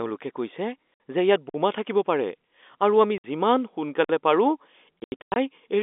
তেওঁলোকে কৈছে যে ইয়াত বোমা থাকিব পাৰে আৰু আমি যিমান সোনকালে পাৰোঁ এই ঠাই